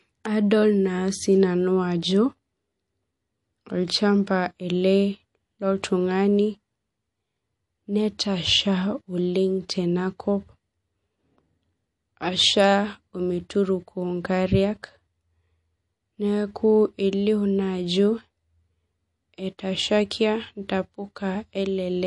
Adol naa sii nanu ajo olchamba ele loltung'ani netasha tenakop asha ometuroko inkariak neeku elio ajo etashaikia intapuka ele